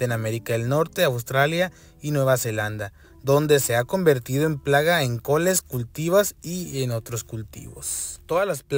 en América del Norte, Australia y Nueva Zelanda donde se ha convertido en plaga en coles, cultivas y en otros cultivos. Todas las